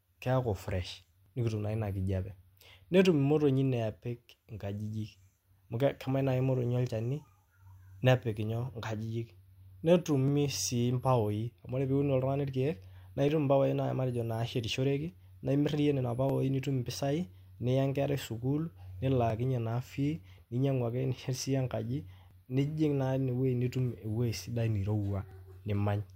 keaku fresh nikitum naii ina kijepe, netum motonyi neepik inkajijik amu kemany nai olmotonyi ilcheni nepik nyoo inkajijik, netumi sii imbaoii, kore piun oltungani irkeek naa itum imbaoi matejo naasetishoreki naa imirr iye nena imbaoi nitum mpisaii niya enkerai sukuul, nilaakinye naa fee ninyang'u ake nishetie sii enkaji nijing' naa ineweji nitum eweji supata neirewua nimany.